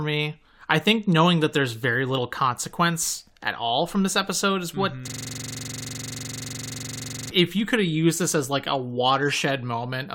me. I think knowing that there's very little consequence at all from this episode is what mm-hmm. if you could have used this as like a watershed moment